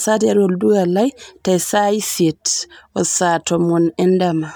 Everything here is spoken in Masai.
tiatua olduka lai te saa isiet o saa tomon endama